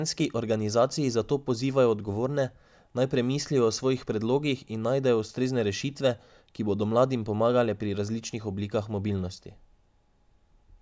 študentski organizaciji zato pozivajo odgovorne, naj premislijo o svojih predlogih in najdejo ustrezne rešitve, ki bodo mladim pomagale pri različnih oblikah mobilnosti.